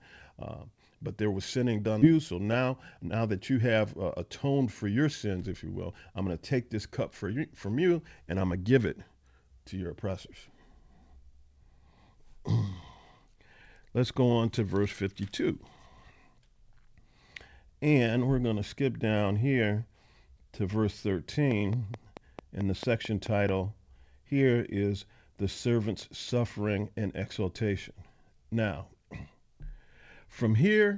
Uh, but there was sinning done you. So now, now that you have uh, atoned for your sins, if you will, I'm going to take this cup for you, from you and I'm going to give it to your oppressors. Let's go on to verse 52. And we're going to skip down here to verse 13 in the section title. Here is the servant's suffering and exaltation. Now, from here